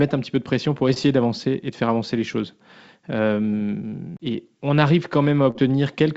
mettre un petit peu de pression pour essayer d'avancer et de faire avancer les choses. Euh, et on arrive quand même à obtenir quelques